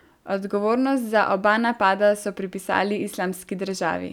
Odgovornost za oba napada so pripisali Islamski državi.